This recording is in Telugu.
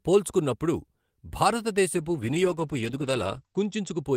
పోల్చుకున్నప్పుడు భారతదేశపు వినియోగపు ఎదుగుదల కుంచించుకు